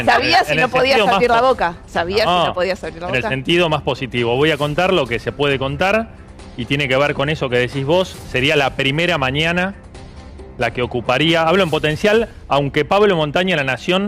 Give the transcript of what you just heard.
si no podías abrir la boca. Sabías si no podías abrir la boca. En el sentido más positivo. Voy a contar lo que se puede contar y tiene que ver con eso que decís vos. Sería la primera mañana la que ocuparía, hablo en potencial, aunque Pablo Montaña La Nación